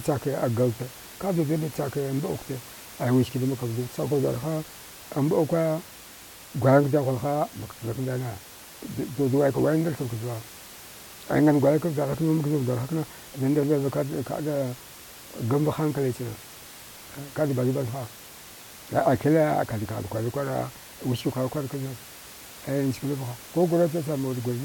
chakgalte kadajuda chake mɗukte aya wiskada makka mbla chaku vjarha a məuka kwayalnka dahuilha makaka blak ndai naya, da da waikawayana anda thavka thva aingan gwayalka vjarhavva makanzan vjarha kna da ndaindai vaka kada gamva hankali chana kada bazil bazha a akila kadikaghda kwarari kwara wika kwaraghikwarka zne aya njkini vaha ko gura chacham